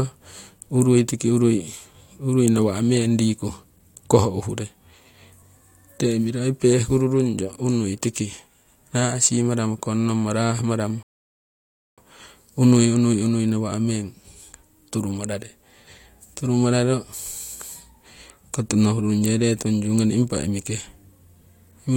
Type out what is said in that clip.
urui tiki urui nawa' meng riku koh uhure tikite imiro pehkuru rungyo unui tiki naasi maramo kongnommo rah maramo unui unui nawa' meng turumarare. Turumararo koto nohu rungye ree tunyu ngoni impa imike, imiro